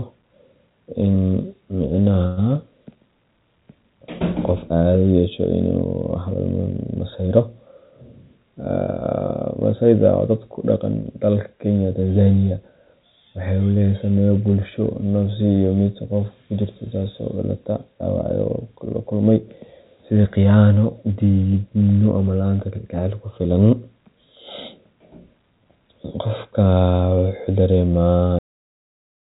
micnaha uu qofku caado u yeesho in uu mar walba masayro. Masaydu waxey dagan yihin Kenya iyo Tanzania, waxa uu leeyahay saameyn bulsho, nafsi, iyo mid xiriir oo xooggan. Dhaqanka masayda wuxuu inta badan ku saleysan yahay kalsooni darrida qofka ku jirta, taasoo ka dhalata dhaawacyo hore oo uu la kulmay, sida khiyaano, diidmo, ama la’aanta kalgacayl ku filan. Qofka wuxuu dareemaa